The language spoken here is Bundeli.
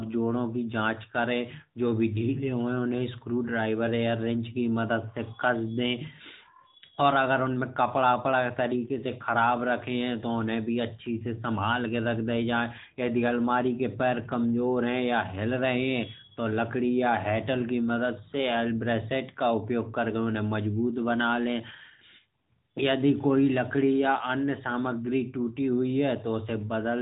जोड़नों की जाँच करे जो भी ढीले हुए। उन्हें स्क्रूड्राइवर ये रिंच की मदद से कस दें और अगर उनमें कपड़ा अपड़ा तरीके से खराब रखे हैं। तो उन्हें भी अच्छे से सँभाल के रख दिए जाएं। यदि अलमारी के पैर कमजोर हैं या हिल रहे हैं। तो लकड़ी या हटले की मदद से अल्ब्रैकेट का उपयोग कर के उन्हें मजबूत बना ले। यदि कोई लकड़ी या अन्य सामग्री टूटी हुई है तो। उसे बदल